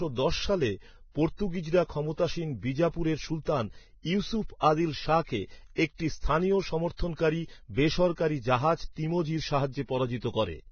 দশ সালে, পর্তুগিজরা ক্ষমতাসীন বিজাপুরের সুলতান ইউসুফ আদিল শাহকে একটি স্থানীয় সমর্থনকারী, বেসরকারী জাহাজ তিমোজির সাহায্যে পরাজিত করে।